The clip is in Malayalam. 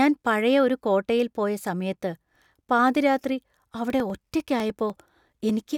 ഞാൻ പഴയ ഒരു കോട്ടയില്‍ പോയ സമയത്ത് പാതിരാത്രി അവിടെ ഒറ്റക്കായപ്പോ എനിക്ക്